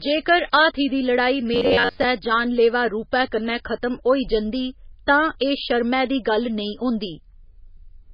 जेकर हाथी दी लड़ाई मेरे आस्सै जानलेवा रूपै कन्नै खत्म होई जंदी, तां एह्‌‌ शर्मै दी गल्ल नेईं होंदी।